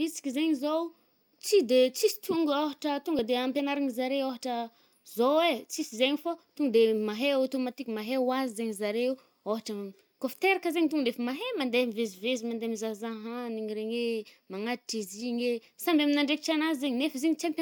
vitsiky zaigny zao, tsy de tsisy tongo, ôhatra tonga de ampegnarin’zare ôhatra zao e, tsisy zaigny fô to nde mahay automatique, mahay ho azy zaigny zareo. Ôhatra kôfa teraka zaigny to ndefa mahay mande mivezivezy, mande mizahzah hanigny regny e, magnatitry izy igny e. samby amin’andrekitranazy zaigny. Nefa zigny tsy